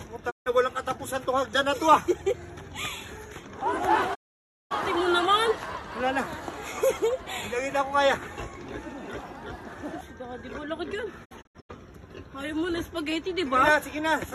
Tang walang katapusan tong hagdan na to ah. Hindi acting mo naman. Wala na. Hindi na ako kaya. Baka di wala ko dyan. Ayaw mo na spaghetti, di ba? Sige na, sige na.